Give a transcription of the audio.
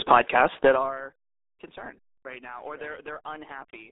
podcast that are concerned right now or sure. they're they're unhappy.